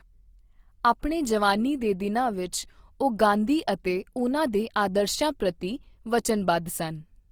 ਆਪਣੇ ਜਵਾਨੀ ਦੇ ਦਿਨਾਂ ਵਿੱਚ, ਉਹ ਗਾਂਧੀ ਅਤੇ ਉਹਨਾਂ ਦੇ ਆਦਰਸ਼ਾਂ ਪ੍ਰਤੀ ਵਚਨਵੱਧ ਸਨ।